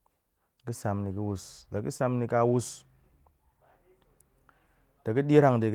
ga̱ sam ni ga̱wus, la ga̱ sam ni ka̱wus, ta̱ ga̱ ɗier hanɗe ga̱